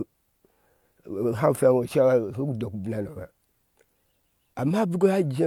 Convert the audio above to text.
ŋe ŋo cewa shunu dok ubin ha no ba amma bik ha je